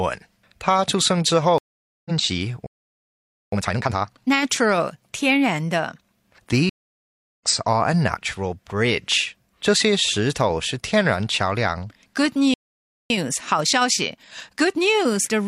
born. 它出生之后星期，我们才能看它。Natural, 天然的。These rocks are a natural bridge. 这些石头是天然桥梁。